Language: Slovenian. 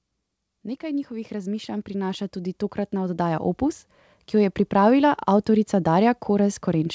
Nekaj njihovih razmišljanj prinaša tudi tokratna oddaja Opus, ki jo je pripravila avtorica Darja Korez Korenčan.